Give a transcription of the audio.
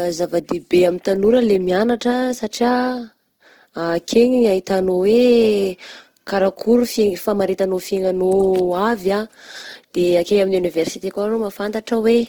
zava-dehibe amin'ny tanora le mianatra satrià akeny no ahitanao hoe karakory fi-famaritanao fiaignanao avy ah, de akeny amin'ny oniversite koa mahafantatra hoe